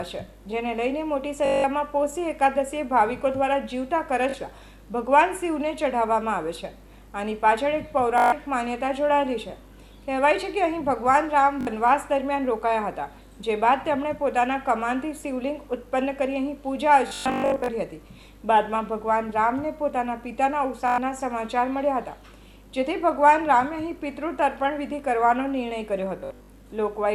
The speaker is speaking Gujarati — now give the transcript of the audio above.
છે જેને લઈને મોટી સંખ્યામાં પોષી એકાદશીએ ભાવિકો દ્વારા જીવતા કરશલા ભગવાન શિવને ચઢાવવામાં આવે છે આની પાછળ એક પૌરાણિક માન્યતા જોડાયેલી છે કહેવાય છે કે અહીં ભગવાન રામ વનવાસ દરમિયાન રોકાયા હતા જે બાદ તેમણે પોતાના કમાનથી શિવલિંગ ઉત્પન્ન કરી અહીં પૂજા અર્ચના શરૂ કરી હતી બાદમાં ભગવાન રામને પોતાના પિતાના અવસાનના સમાચાર મળ્યા હતા જેથી ભગવાન રામે અહીં પિતૃ તર્પણ વિધિ કરવાનો નિર્ણય કર્યો હતો લોકવાયકા